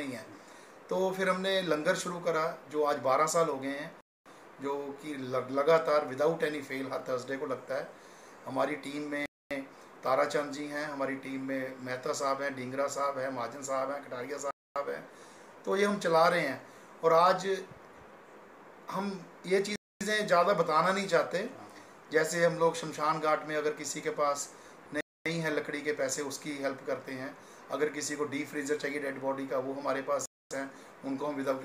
नहीं है तो फिर हमने लंगर शुरू करा जो आज बारह साल हो गए हैं जो कि लगातार विदाउट एनी फेल हर थर्सडे को लगता है हमारी टीम में ताराचंद जी हैं हमारी टीम में मेहता साहब हैं डिंगरा साहब हैं महाजन साहब हैं कटारिया साहब हैं तो ये हम चला रहे हैं और आज हम ये चीज़ें ज़्यादा बताना नहीं चाहते जैसे हम लोग शमशान घाट में अगर किसी के पास नहीं है लकड़ी के पैसे उसकी हेल्प करते हैं अगर किसी को डी फ्रीज़र चाहिए डेड बॉडी का वो हमारे पास हैं उनको हम विदाउट